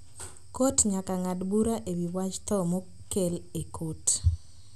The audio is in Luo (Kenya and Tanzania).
kot nyaka ngad bura ewi wach tho mokel e kot